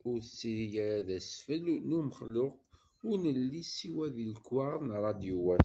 Ur tettili ara d asfel n umexluq-a ur nelli siwa di lekwaɣeḍ d radyuwat.